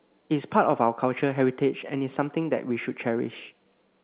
it's part of our culture heritage and is something that we should cherish